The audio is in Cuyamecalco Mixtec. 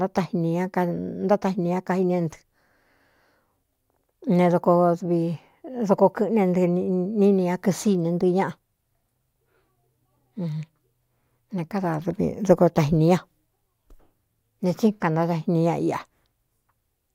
nántátajini ñá kaí né nɨ ne doko dvi dokoo kɨ̄ꞌɨ́n né ntɨ ní ni ña kɨ síi ne ntɨ ñaꞌan adadvdoko taini ña ne tsíkan nátajini ña iꞌa.